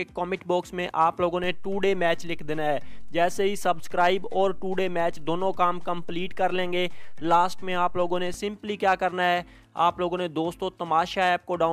comment box में आप लोगों ने टू डे मैच लिख देना है जैसे ही सब्सक्राइब और टू डे मैच दोनों काम कंप्लीट कर लेंगे लास्ट में आप लोगों ने सिंपली क्या करना है आप लोगों ने दोस्तों तमाशा ऐप को